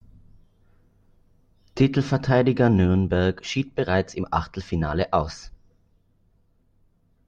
Titelverteidiger Nürnberg schied bereits im Achtelfinale aus.